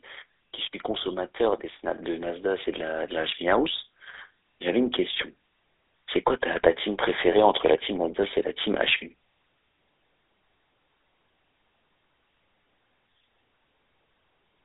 qui suis consommateur des snaps de Nasdaq et de la, de la HMI House, j'avais une question. C'est quoi ta, ta team préférée entre la team Nasdaq et la team HMI?